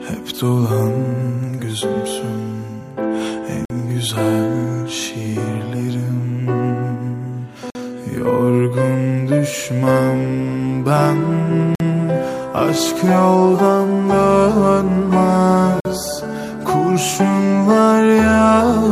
güzel şiirlerim Yorgun düşmem ben Aşk yoldan dönmez Kurşunlar